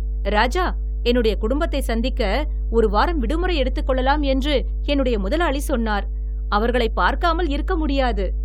ராஜா, என்னுடைய குடும்பத்தை சந்திக்க ஒரு வாரம் விடுமுறை எடுத்துக் கொள்ளலாம் என்று என்னுடைய முதலாளி சொன்னார், அவர்களைப் பார்க்காமல் இருக்க முடியாது.